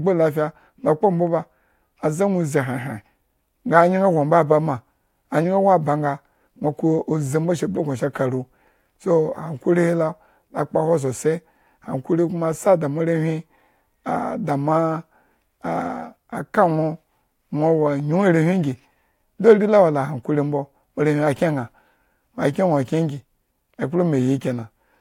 ogbu lafiya, lakpo bo ba a ʒe gno ʒi hen-hen nga anyang nwo nga aba ma, anyang nwo aba nga, nwo ka uʒin ba sa blukun karu. so hankutri hilo la kpaho sosai, hankuri kuma asa da moarenwhi a da ma a ka nwo nwo wo anyung arenwhin gi duk ari lawo la hankuri mbo moarenwhin akyen ña mo akyen ña kyen igi, akplo me yi kina,